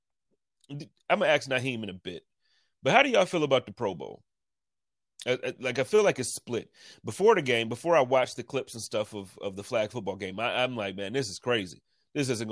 I'm gonna ask Nyheim in a bit, but how do y'all feel about the Pro Bowl? Uh, uh, like I feel like it's split. Before the game, before I watched the clips and stuff of of the flag football game, I, am like, man, this is crazy. This isn't